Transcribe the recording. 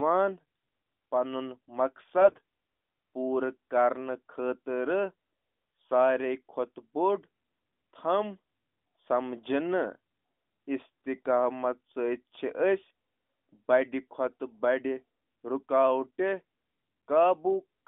رکاوٹن، ناکامین تہٕ چیلنجن باوجود چلان روزنچ صلاحیت، تہٕ یہٕ چُھ رکاوٹن پیٹھ قابو